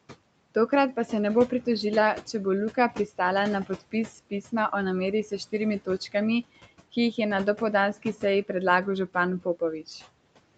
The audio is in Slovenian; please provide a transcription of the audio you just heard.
Tokrat pa se ne bo pritožila, če bo Luka pristala na podpis pisma o nameri s štirimi točkami, ki jih je na dopoldanski seji predlagal župan Popovič.